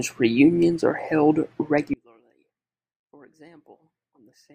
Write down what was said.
reunions are held regularly, for example on the